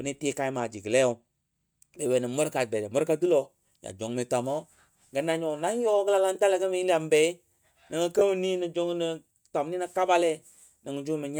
nɨ tɨkai maaji gəleyo, bebanə murka ja murka duLo ja Jung mɨ twamo. Gə nanyo nan yo gə La Lantalə gəmi Yəlambe, nɨ nə gə Kemənni nə jong nə twamnɨ nə kabaLei nəngə jo mɨ